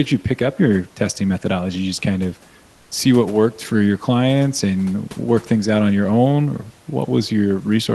did you pick up your testing methodology you just kind of see what worked for your clients and work things out on your own or what was your resource